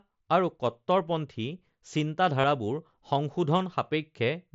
আৰু কট্টৰপন্থী চিন্তাধাৰাবোৰ সংশোধন সাপেক্ষে